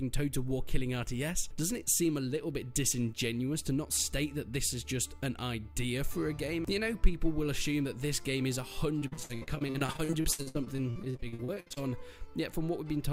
Total War killing RTS, doesn't it seem a little bit disingenuous to not state that this is just an idea for a game? You know, people will assume that this game is 100% coming and 100% something is being worked on, Yet from what we've been